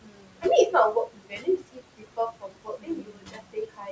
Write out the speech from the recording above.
I mean it's not a work event then you see people from work then you will just say hi right